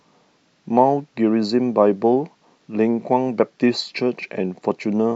Mount Gerizim Bible Leng Kwang Baptist Church and Fortuna